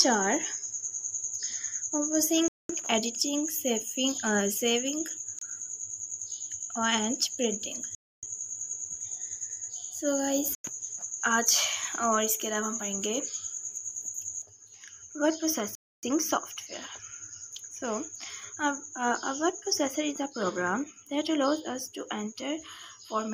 are composing, editing, saving, uh, saving, and printing. So, guys. आज और इसके अलावा हम पढ़ेंगे word processing software so a word processor is a program that allows us to enter format